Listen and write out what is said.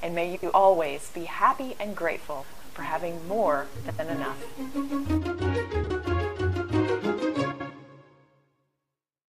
and may you always be happy and grateful for having more than enough.